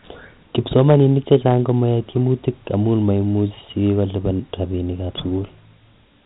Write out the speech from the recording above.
Kipsomaninik chechang komayoe tyemutik amun maimuchi sigik kolipan rapinik ap sugul